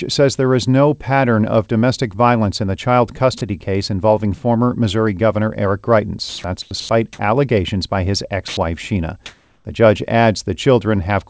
says there is no pattern of domestic violence in the child custody case involving former Missouri Governor Eric Greitens. That's despite allegations by his ex wife, Sheena. The judge adds the children have,